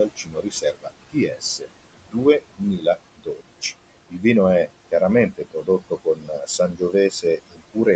Montalcino Riserva PS 2012. Il vino è chiaramente prodotto con Sangiovese in purezza,